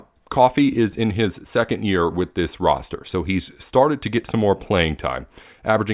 Coffey is in his second year with this roster, so he's started to get some more playing time, averaging